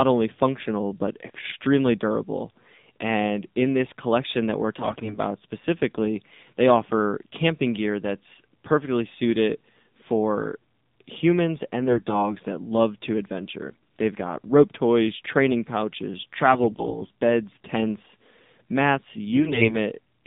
only functional, but extremely durable. And in this collection that we're talking about specifically, they offer camping gear that's perfectly suited for humans and their dogs that love to adventure. They've got rope toys, training pouches, travel bowls, beds, tents, mats, you name it.